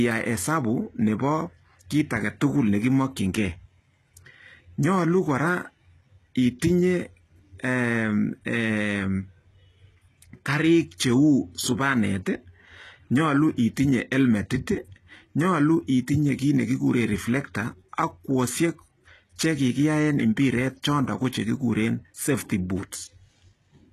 esabu nebo kit age tugul nekimochingei. Nyolu kora itinye karik cheu supanet, nyolu itinye helmetit, nyolu itinye kit nekigure reflector kwoshek che kikiyae mpiret chottok ko chekigure safety boots.